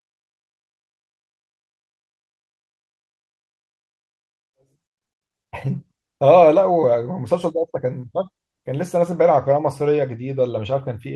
مهند لسه كنا لسه صغيرين بقى اه لا والمسلسل ده اصلا كان كان لسه نازل باين على قناه مصريه جديده ولا مش عارف كان فيه